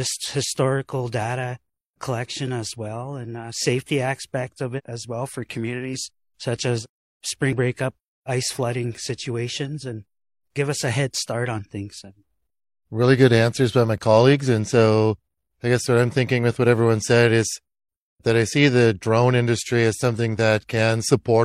just historical data collection as well, and uh, safety aspects of as well for communities such as spring breakup, ice flooding situations, and give us a head start on things. Really good answers by my colleagues. And so I guess what I'm thinking with what everyone said is that I see the drone industry as something that can support